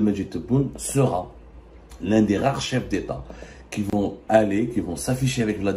Abdelmajid Tebboune sera l'un des rares chefs d'État qui vont aller, qui vont s'afficher avec